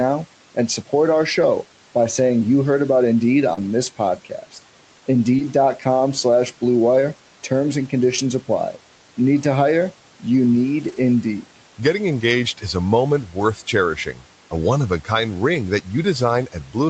now and support our show by saying you heard about Indeed on this podcast. Indeed.com slash blue wire. Terms and conditions apply. Need to hire? You need Indeed. Getting engaged is a moment worth cherishing. A one of a kind ring that you design at Blue